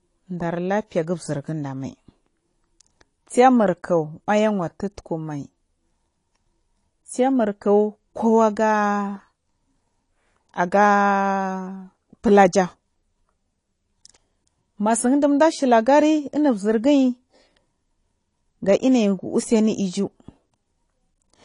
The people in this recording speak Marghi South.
laɓfega zirgu tsamik aigaga tutku nu tsemirk kwe aga aga fulaja matsin dida shi ligari mu zirggi ga inai using iju